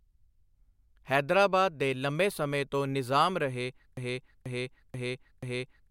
ਹੈਦਰਾਬਾਦ ਦੇ ਲੰਮੇ ਸਮੇਂ ਤੋਂ ਨਿਜ਼ਾਮ ਰਹੇ